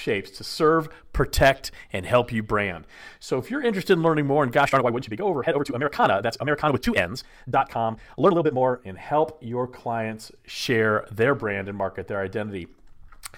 Shapes to serve, protect, and help you brand. So if you're interested in learning more, and gosh darn it, why wouldn't you be? Go over, head over to Americanna. That's Americanna with two N's. Dot com. Learn a little bit more and help your clients share their brand and market their identity.